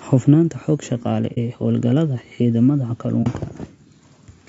Hufnaanta Xoog-Shaqale ee Hawlgallada Xidhmada Kalluunka.